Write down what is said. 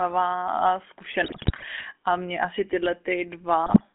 zajímavá zkušenost. A mě asi tyhle ty dva,